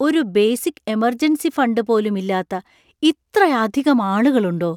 ഒരു basic emergency fund പോലും ഇല്ലാത്ത ഇത്രയധികം ആളുകളുണ്ടോ?